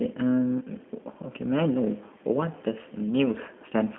uh okay may I know what does news stand